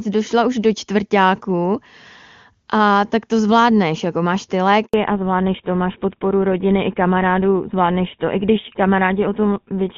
došla už do čtvrtáku a tak to zvládneš, jako máš ty léky a zvládneš to, máš podporu rodiny i kamarádů, zvládneš to, i když kamarádi o tom většinou